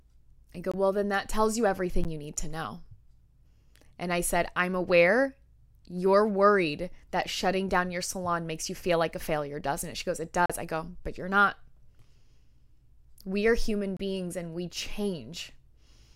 I go, Well, then that tells you everything you need to know. And I said, I'm aware you're worried that shutting down your salon makes you feel like a failure, doesn't it? She goes, It does. I go, But you're not. We are human beings and we change.